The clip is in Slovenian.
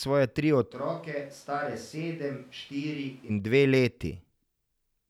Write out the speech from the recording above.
svoje tri otroke, stare sedem, štiri in dve leti.